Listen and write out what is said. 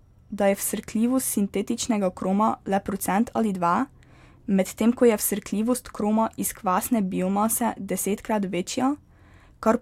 da je vsrkljivost sintetičnega kroma le procent ali dva, medtem ko je vsrkljivost kroma iz kvasne biomase desetkrat večja, kar